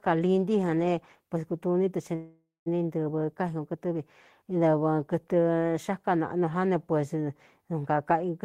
li ntí jan ne pueskutu iní tɨ xe ni ntɨvɨ̄ kái kon kɨtɨ́ vi dɨvɨn kɨtɨ xáka naꞌnu á ne pués n kakai